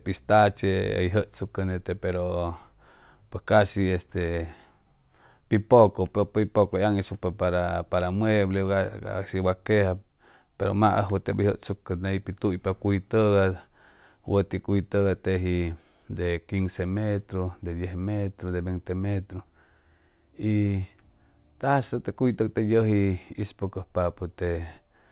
pistache hʉy jʉchsucʉ nete pero pʉj casi este pi poco pi poco hʉy aŋitsucpa para para mueble wa queja pero maʉjwʉ tep hʉy mahʉyshucʉ ney pi tuypa cuytʉgay wʉti cuy tʉgay teji de quince metru de diez metru de veinte metru y tazʉ te cuy tʉg yʉji ispʉcʉjpapʉ te